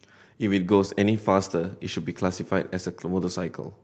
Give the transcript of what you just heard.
if it goes any faster it should be classified as a motorcycle